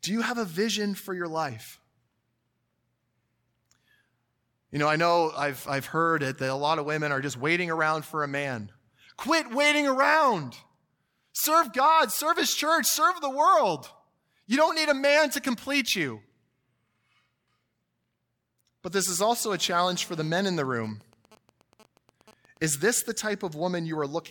Do you have a vision for your life? You know, I know I've, I've heard it that a lot of women are just waiting around for a man. Quit waiting around. Serve God, serve His church, serve the world. You don't need a man to complete you. But this is also a challenge for the men in the room. Is this the type of woman you are looking